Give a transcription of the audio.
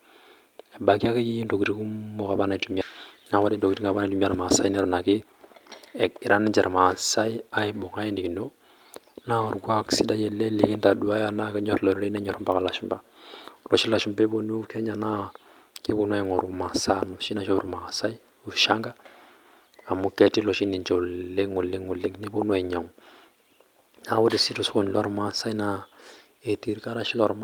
,ebaiki akeyie ntokiting kumok opa naitumia naa ore ntokiting opa naitumia ilmaasai neton ake egira ninche ilmaasai aibung' ayenikino naa olkuak sidai ele likintoduaya naa kenyor iloreren mpaka ilashumba, ore oshi ilashumba epuonu Kenya naa kepuonu aing'oru masaa noshi naishop ilmaasai ushanga amu ketil oshi ninche oleng' oleng'oleng' nepuonu ainyang' Naa ore sii tosokoni lormaasai naa etii ilkarash